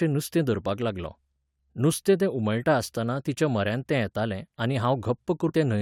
नुस्तें धरपाक लागलों. नुस्तें तें उमळटा आसतना तिच्या म्हऱ्यांत तें येतालें, आनी हांव घप्प करून ते न्हंयेंत